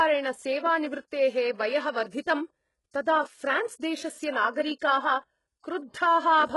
सेवानिवृत्तेः वयः वर्धितं तदा ऴ्रान्स् देशस्य नागरिकाः क्रुद्धाः अभवन्।